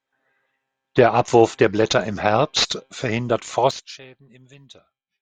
Der Abwurf der Blätter im Herbst verhindert Frostschäden im Winter.